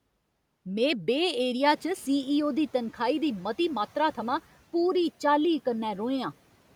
में बेऽ एरिया च सीईओ दी तनखाही दी मती मात्तरा थमां पूरी चाल्ली कन्नै रोहें आं।